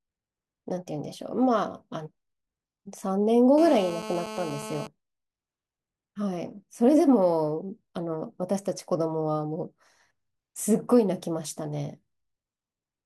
う、なんて言うんでしょう、まあ、あ、3年後ぐらいに亡くなったんですよ。はい。それでも、あの、私たち子供はもう、すっごい泣きましたね。